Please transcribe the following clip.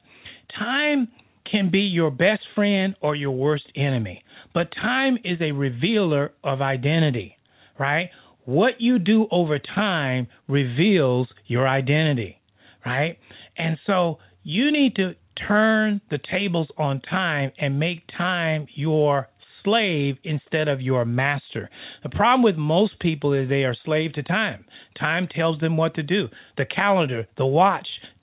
Time can be your best friend or your worst enemy, but time is a revealer of identity, right? What you do over time reveals your identity, right? And so you need to turn the tables on time and make time your slave instead of your master. The problem with most people is they are slave to time. Time tells them what to do. The calendar, the watch